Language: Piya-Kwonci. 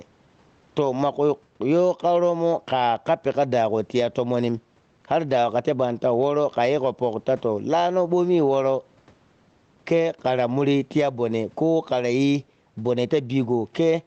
to ma kha yow kha romo kha khaps kha dagho tiya tomonim har dagho kha lebani khayi gho pok ta to lana boni woro khen khara muuri tiya bonneh ko khara yi bonneh ko khara yi bonneh ta bigho khe